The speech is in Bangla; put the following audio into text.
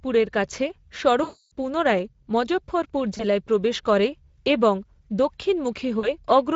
রামপুরের কাছে সড়কটি পুনরায় মজঃফরপুর জেলায় প্রবেশ করে এবং দক্ষিণমুখী